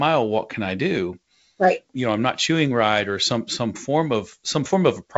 smile. What can I do?" Right. You know, I'm not chewing right, or some some form of some form of a